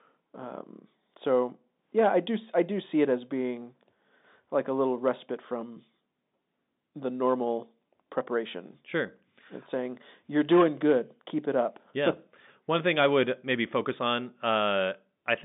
Um, so yeah, I do I do see it as being like a little respite from the normal preparation. Sure. and saying you're doing good, keep it up. yeah. One thing I would maybe focus on. Uh, I